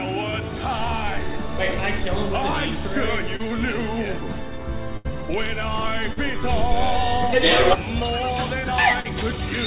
were times. Wait, can I kill him with i sure you knew when I beat all more than I could